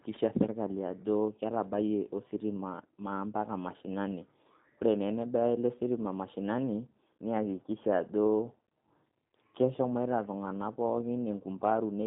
eakikisha sirkali ajo ketabayie ositima naa mpaka mashinani. Ore naa enebaya ele sitima mashinani ,niakikisha ajo keshomoita iltung'anak pookin enkumbaru